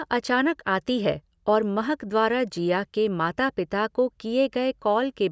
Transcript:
अचानक आती है और महक द्वारा जिया के माता पिता को किए गए कॉल के